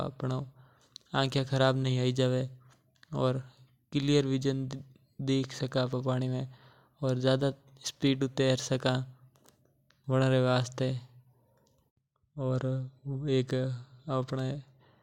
में आसानी है जावे जीके हु आंख में